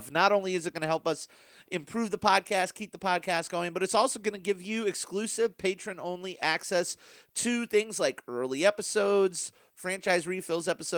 Not only is it going to help us improve the podcast, keep the podcast going, but it's also going to give you exclusive patron only access to things like early episodes, franchise refills episodes,